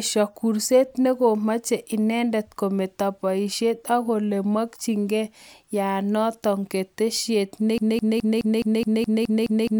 kurset ne komeche inendet kometo poishet akole kometachikayayanatok keteshiet